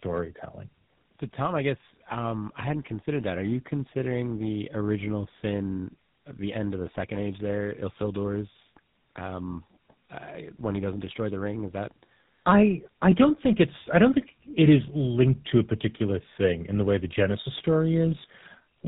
storytelling so tom i guess um i hadn't considered that are you considering the original sin the end of the second age there isildur's um, uh, when he doesn't destroy the ring? Is that? I I don't think it's I don't think it is linked to a particular thing in the way the Genesis story is.